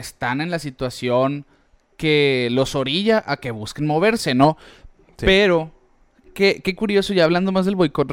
están en la situación que los orilla a que busquen moverse, ¿no? Pero, qué, qué, curioso, ya hablando más del boicot